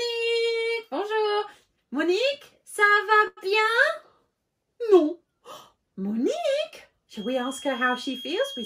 Should We ask her how she feels. We say,